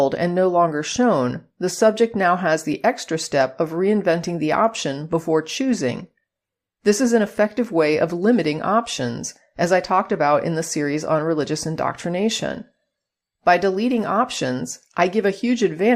and no longer shown, the subject now has the extra step of reinventing the option before choosing. This is an effective way of limiting options, as I talked about in the series on religious indoctrination. By deleting options, I give a huge advantage